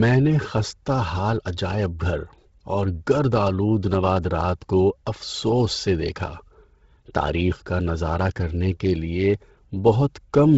‏میں نے خستہ حال عجائب گھر اور گرد آلود نوادرات کو افسوس سے دیکھا۔ تاریخ کا نظارہ کرنے کے لیے بہت کم